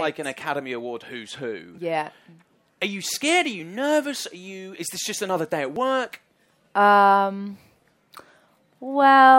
like an Academy Award who's who. Yeah. Are you scared? Are you nervous? Are you? Is this just another day at work? Um. Well,